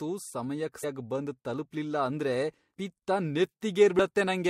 ಸಮಯಕ್ ಸರ್ಯಾಗ್ ಬಂದ್ ತಲ್ಪ್ಲಿಲ್ಲ ಅಂದ್ರೆ ಪಿತ್ತ ನೆತ್ತಿಗೇರ್ಬಿಡತ್ತೆ ನಂಗೆ.